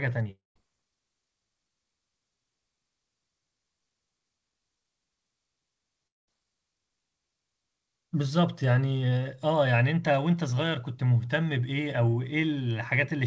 تانية بالظبط يعني اه يعني انت وانت صغير كنت مهتم بايه او ايه الحاجات اللي